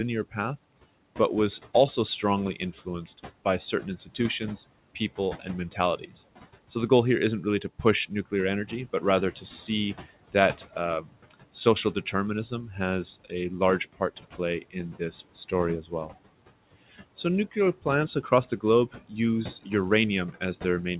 linear path, but was also strongly influenced by certain institutions, people, and mentalities. So the goal here isn't really to push nuclear energy, but rather to see that um, social determinism has a large part to play in this story as well. So, nuclear plants across the globe use uranium as their main fuel